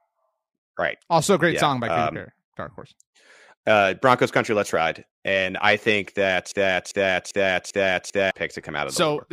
right. Also, a great yeah. song by Cooper. Um, dark horse? Uh, Broncos country, let's ride. And I think that picks to come out of. So